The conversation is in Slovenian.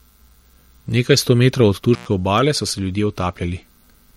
Nekaj sto metrov od turške obale so se ljudje utapljali.